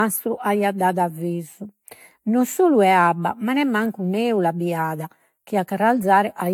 mastru aiat dadu avvisu, no solu e abba, ma nemmancu chi a carrarzare